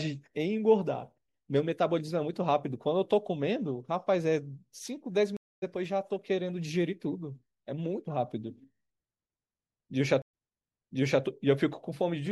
em engordar. Meu metabolismo é muito rápido. Quando eu tô comendo, rapaz, é 5 10 depois já tô querendo digerir tudo. É muito rápido. E eu já tô- e eu fico com fome de